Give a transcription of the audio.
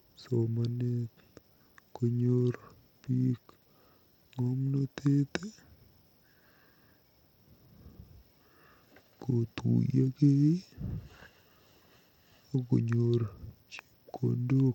somanet konyoor biik ng'omnotet, kotuiyokei, akonyoor chepkondok.